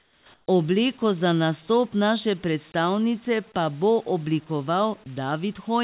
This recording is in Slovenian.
Obleko za nastop naše predstavnice pa bo oblikoval David